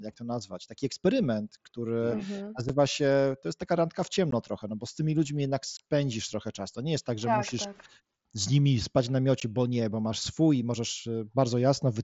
jak to nazwać, taki eksperyment, który mhm. nazywa się, to jest taka randka w ciemno trochę, no bo z tymi ludźmi jednak spędzisz trochę czas. To nie jest tak, że tak, musisz tak. z nimi spać w namiocie, bo nie, bo masz swój i możesz y, bardzo jasno